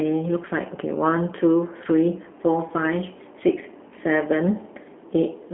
looks like one two three four five six seven eight